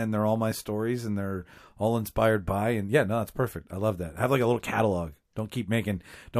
and they're all my stories, and they're all inspired by, and yeah, no, that's perfect. I love that. Have like a little catalog. Don't keep making. Don't